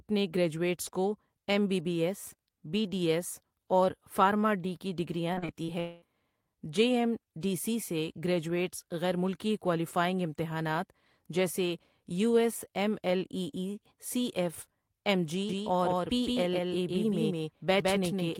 اپنے گریجویٹس کو M B B S, B D S اور فارما ڈی کی ڈگریاں دیتی ہے جے ایم ڈی سی سے گریجویٹس غیر ملکی کوالیفائنگ امتحانات جیسے U S M L E E C F M G اور پی ایل اے بی میں بیٹھنے کے اہل